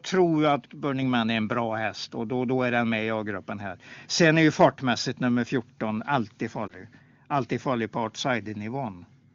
tror att Burning Man är en bra häst och då, då är den med i A-gruppen här. Sen är ju fartmässigt nummer 14 alltid farlig. Alltid farlig på outside-nivån.